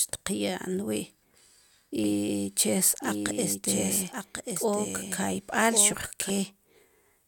xtqya'n wi' i che s-aaq este k'o kka'yb'aal xuq ke